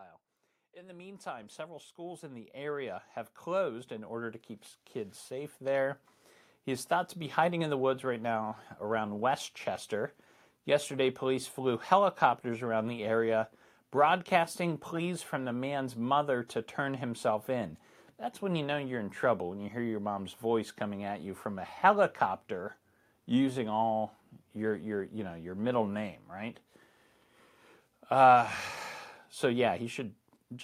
while. In the meantime, several schools in the area have closed in order to keep kids safe there. He is thought to be hiding in the woods right now around West Chester Yesterday, police flew helicopters around the area, broadcasting pleas from the man's mother to turn himself in. That's when you know you're in trouble, when you hear your mom's voice coming at you from a helicopter using all your, your you know, your middle name, right? Uh, so, yeah, he should